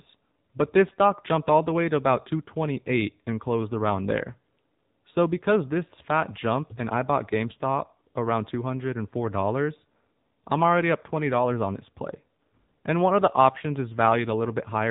But this stock jumped all the way to about 228 and closed around there. So because this fat jump and I bought GameStop around $204, I'm already up $20 on this play. And one of the options is valued a little bit higher,